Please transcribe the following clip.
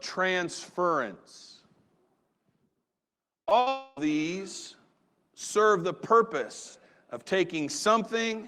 transference. All these serve the purpose of taking something